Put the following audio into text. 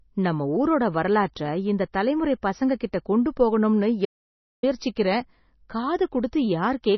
நம்ம ஊரோட வரலாற்றை இந்தத் தலைமுறைப் பசங்கட்ட கொண்டு போகணும்னு முயற்சிக்கிறேன், காது கொடுத்து யார்